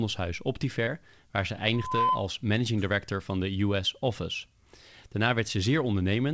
handelshuis Optiver, waar ze eindigde als Managing Director van de US Office. Daarna werd ze zeer ondernemend